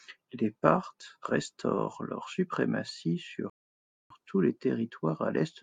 Les Parthes restaurent leur suprématie sur tous les territoires à l'est